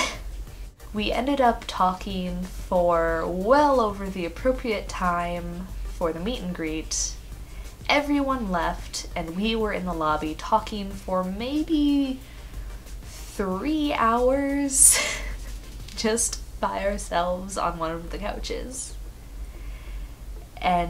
We ended up talking for well over the appropriate time for the meet and greet. Everyone left, and we were in the lobby talking for maybe three hours just by ourselves on one of the couches. And